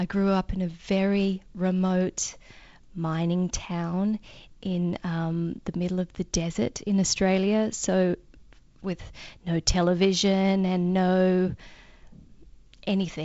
grew up in a very remote mining town in um, the middle of the desert in Australia. So, with no television and no anything.